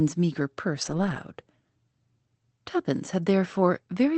meagre purse allowed. Tuppence had therefore very